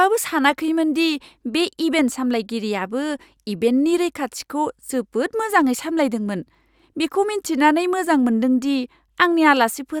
सानाखैमोन दि बे इभेन्ट सामलायगिरियाबो इभेन्टनि रैखाथिखौ जोबोद मोजाङै सामलायदोंमोन। बेखौ मिथिनानै मोजां मोन्दोंदि आंनि आलासिफोरा